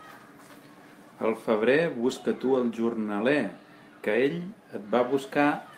Al febrer busca tu el jornaler, que ell et va buscar